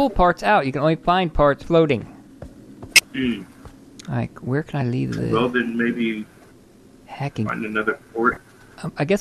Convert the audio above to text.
pull parts out. You can only find parts floating. Hmm. Like, where can I leave this? Well, then maybe hacking. Find another port. Um, I guess